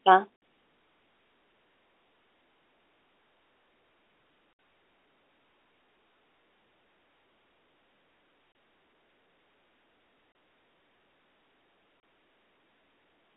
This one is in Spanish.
minimalista.